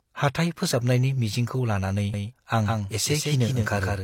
हाथाइ फोसाबनायनि मिजिंखौ लानानै आं एसे गिनो ओंखारो।